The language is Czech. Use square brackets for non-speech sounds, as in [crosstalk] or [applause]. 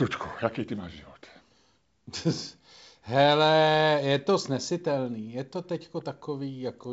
Ludku, jaký ty máš život? [laughs] Hele, je to snesitelný. Je to teďko takový,